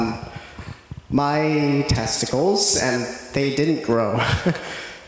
my testicles, and they didn't grow.